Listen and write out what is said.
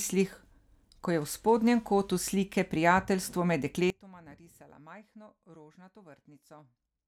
mislih, ko je v spodnjem kotu slike Prijateljstvo med dekletoma narisala majhno, rožnato vrtnico.